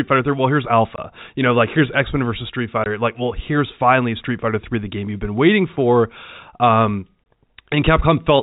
Fighter 3? Well, here's Alpha." You know, like here's X-Men versus Street Fighter. Like, well, here's finally Street Fighter 3 the game you've been waiting for. Um, and Capcom felt